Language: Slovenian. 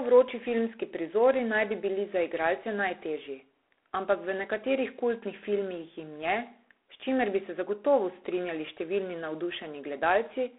vroči filmski prizori naj bi bili za igralce najtežji, ampak v nekaterih kultnih filmih jim je, s čimer bi se zagotovo strinjali številni navdušeni gledalci,